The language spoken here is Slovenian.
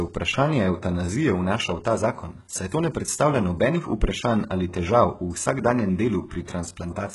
vprašanje evtanazije vnaša v ta zakon, saj to ne predstavlja nobenih vprašanj ali težav v vsakdanjem delu pri transplantacijah.